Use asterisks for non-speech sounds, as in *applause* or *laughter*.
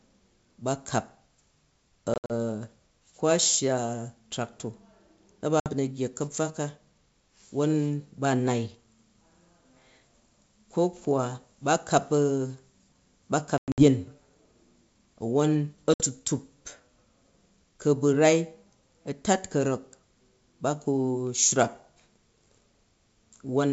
ba kap *hesitation* ko a shya tractor na ba bu na ghyek kabvwa ko won ban nnai, ko kuwa ba kar u ba kao ndyen awwon a tn-tup, uu a bu rai a tak karak, ba ku shrupap won